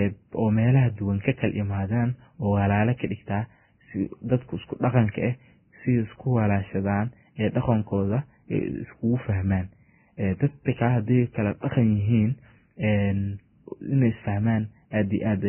melaha kala duwan ka imadan oo walala kadigtaa si dadka isku daqanka eh isku walashaadan ee daqankodha iskugu fahman ee dad hadii ee kala daqan ee in ee isfahman aad ito aad